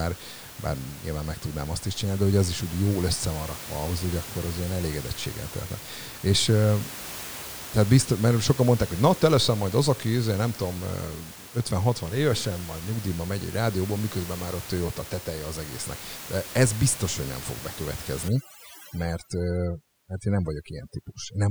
bár, bár nyilván meg tudnám azt is csinálni, de hogy az is úgy jól össze van rakva ahhoz, hogy akkor az olyan elégedettséget, tehát. És tehát biztos, mert sokan mondták, hogy na, te leszel majd az, aki izé, nem tudom, 50-60 évesen majd nyugdíjba megy egy rádióban, miközben már ott ő ott a teteje az egésznek. De ez biztos, hogy nem fog bekövetkezni, mert, mert én nem vagyok ilyen típus. Én nem